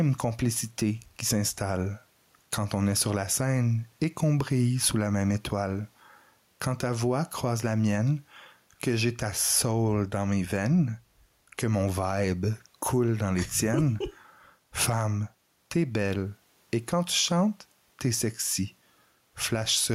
complicité qui s'installe quand on est sur la scène et qu'on brille sous la même étoile, quand ta voix croise la mienne, que j'ai ta soul dans mes veines, que mon vibe coule dans les tiennes. Femme, t'es belle, et quand tu chantes, t'es sexy flash sur